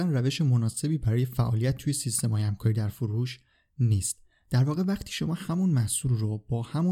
روش مناسبی برای فعالیت توی سیستم های همکاری در فروش نیست در واقع وقتی شما همون محصول رو با همون